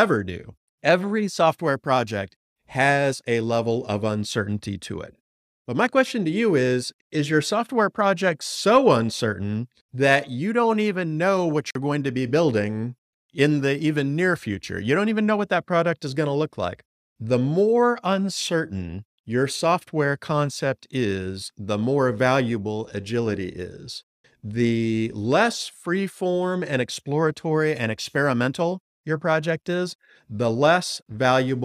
never do. Every software project has a level of uncertainty to it. But my question to you is Is your software project so uncertain that you don't even know what you're going to be building in the even near future? You don't even know what that product is going to look like. The more uncertain your software concept is the more valuable agility is. The less freeform and exploratory and experimental your project is, the less valuable